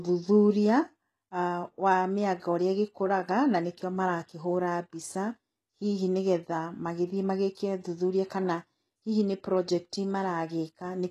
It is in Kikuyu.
ũthuthuria wa mĩanga ũrĩa ĩgĩkũraga nanĩkĩo marakĩhũra mbica hihi nĩgetha magĩthiĩ magĩke ũthuthuria kana hihi nĩ project maragĩka nĩ